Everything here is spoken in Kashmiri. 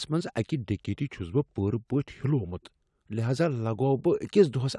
منٛز اَکہ ڈکیتی چُھس بہٕ پورٕ پٲٹھۍ ہلوومت، لہذا لگاو بہ أکس دۄہس